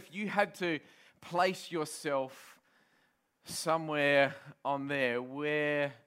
if you had to place yourself somewhere on there, where